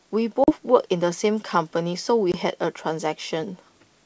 we both work in the same company so we had A transaction